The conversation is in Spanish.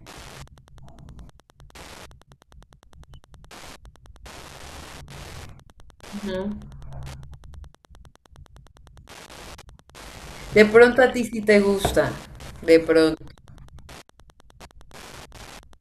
Ujú. De pronto a ti sí te gusta. De pronto.